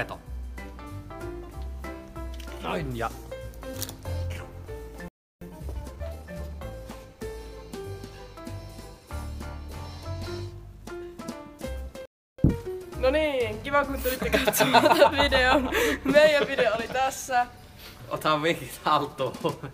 veto. Noin ja No niin, kiva kun tulitte katsomaan tämän videon. Meidän video oli tässä. Ota mikit haltuun.